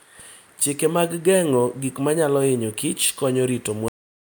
Chike mag geng'o gik manyalo hinyo kich, konyo e rito